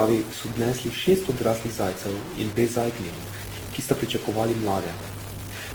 so odnesli šest odraslih zajcev in dve zajklji, ki sta pričakovali mlade,